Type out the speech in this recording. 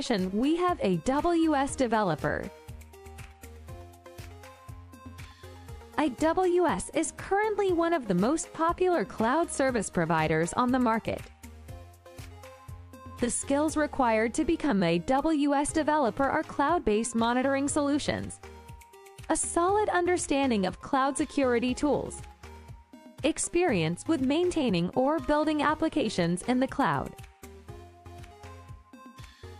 position, we have a WS developer. AWS is currently one of the most popular cloud service providers on the market. The skills required to become a AWS developer are cloud-based monitoring solutions, a solid understanding of cloud security tools, experience with maintaining or building applications in the cloud,